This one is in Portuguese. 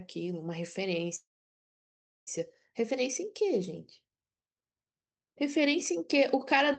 aquilo, uma referência. Referência em quê, gente? Referência em quê? O cara